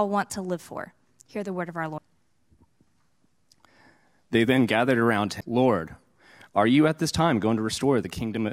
want to live for. Hear the word of our Lord. They then gathered around him Lord, are you at this time going to restore the kingdom